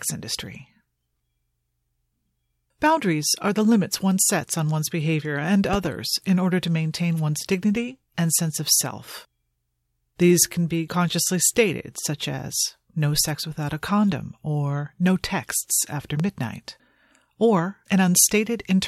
Industry. Boundaries are the limits one sets on one's behavior and others in order to maintain one's dignity and sense of self. These can be consciously stated, such as no sex without a condom or no texts after midnight or an unstated